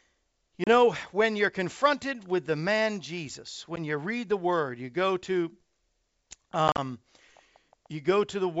You know, when you're confronted with the man Jesus, when you read the word, you go to um, you go to the